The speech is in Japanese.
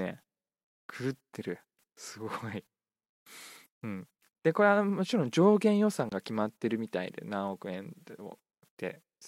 ね狂ってるすごいうんでこれはもちろん上限予算が決まってるみたいで何億円って